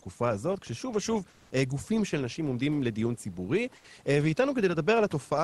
בתקופה הזאת, כששוב ושוב אה, גופים של נשים עומדים לדיון ציבורי. אה, ואיתנו כדי לדבר על התופעה